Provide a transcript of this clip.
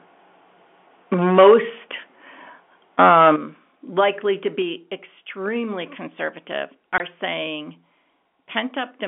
most um, likely to be extremely conservative, are saying pent up